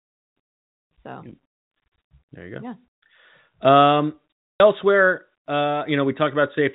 So there you go. Yeah. Um, elsewhere, uh, you know, we talked about safety